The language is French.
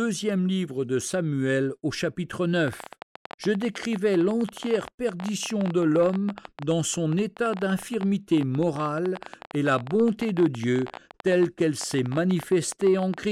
deuxième livre de Samuel au chapitre 9 je décrivais l'entière perdition de l'homme dans son état d'infirmité morale et la bonté de Dieu telle qu'elle s'est manifestée en